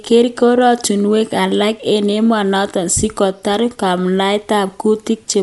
keger goratinwek alak eng emenoto si koteer kanamdaet ab kutik chebo